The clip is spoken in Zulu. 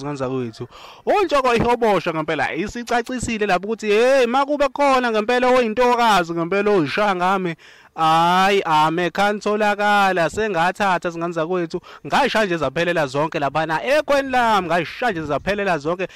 kanza kwethu untshoko ihobosha ngempela isicacisile lapho ukuthi hey makube khona ngempela oyintokazi ngempela oyishaya ngami hayi amekhani tholakala sengathatha singanza kwethu ngayisha nje zaphelela zonke laphana ekweni lami ngayisha nje zaphelela zonke